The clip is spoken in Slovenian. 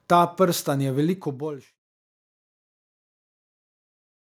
Ta prstan je veliko boljši, dvaindvajset karatov.